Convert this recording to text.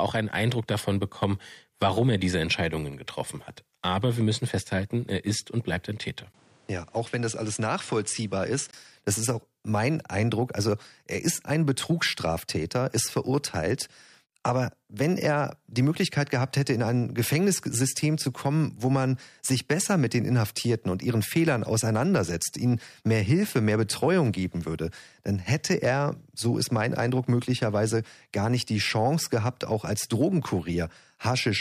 auch einen Eindruck davon bekommen, warum er diese Entscheidungen getroffen hat. Aber wir müssen festhalten, er ist und bleibt ein Täter. Ja, auch wenn das alles nachvollziehbar ist, das ist auch mein Eindruck. Also er ist ein Betrugsstraftäter, ist verurteilt aber wenn er die Möglichkeit gehabt hätte, in ein Gefängnissystem zu kommen, wo man sich besser mit den Inhaftierten und ihren Fehlern auseinandersetzt, ihnen mehr Hilfe, mehr Betreuung geben würde, dann hätte er, so ist mein Eindruck möglicherweise, gar nicht die Chance gehabt, auch als Drogenkurier Haschisch